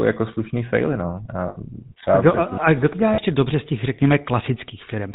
jako slušný faily, no. Jako- a, třeba a, kdo, a kdo to dělá ještě dobře z těch, řekněme, klasických firm?